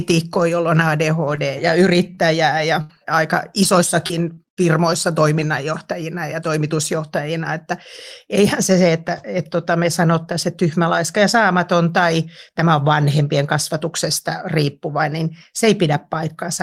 poliitikkoa, jolla on ADHD ja yrittäjää ja aika isoissakin firmoissa toiminnanjohtajina ja toimitusjohtajina, että eihän se se, että, että että tota, me sanottaisiin, että laiska ja saamaton tai tämä on vanhempien kasvatuksesta riippuvainen, niin se ei pidä paikkaansa.